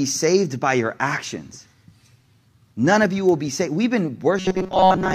saved by your actions. None of you will be saved. We've been worshiping all night.